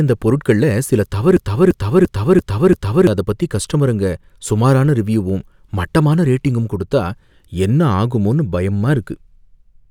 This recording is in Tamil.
சேந்த பொருட்கள்ல சில தவறுகள் அத பத்தி கஸ்டமருங்க சுமாரான ரிவ்யூவும் மட்டமான ரேட்டிங்கும் கொடுத்தா என்ன ஆகுமோனு பயமா இருக்கு.